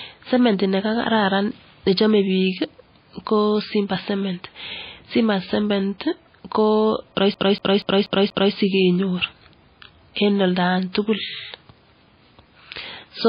cementi nekararan nechome bik kii ko simba cement. Simba cement ko roisi kenyor en olan tukul